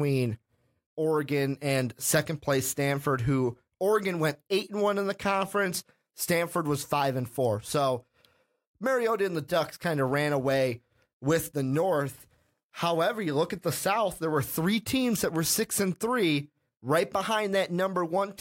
between Oregon and second place Stanford, who Oregon went eight and one in the conference. Stanford was five and four. So Mariota and the Ducks kind of ran away with the North. However, you look at the South, there were three teams that were six and three, right behind that number one